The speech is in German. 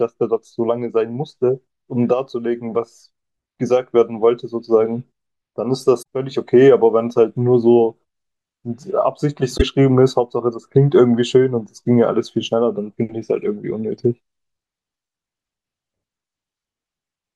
dass der Satz so lange sein musste, um darzulegen, was gesagt werden wollte, sozusagen, dann ist das völlig okay, aber wenn es halt nur so absichtlich geschrieben ist, Hauptsache, das klingt irgendwie schön und es ging ja alles viel schneller, dann finde ich es halt irgendwie unnötig.